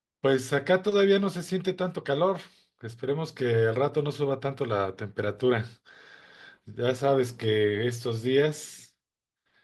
Pues acá todavía no se siente tanto calor. Esperemos que al rato no suba tanto la temperatura. Ya sabes que estos días